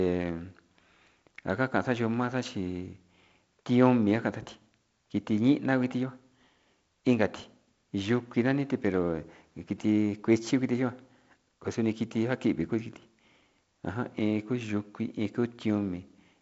njakako tinana xí tiomi njakan tati kiti ina kuu tiyuan inkati yuki naniti pero tikuechi kuu iti yikuan pues kiti njakivi kunjiti iin kuyukui iin kuñomi,